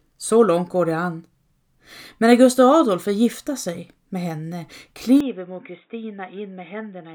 Så långt går det an. Men när Gustav Adolf vill gifta sig med henne kliver mor Kristina in med händerna